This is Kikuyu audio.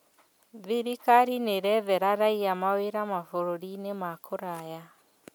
Thirikari nĩĩrethera raia mawĩra mabũrũri-inĩ ma kũraya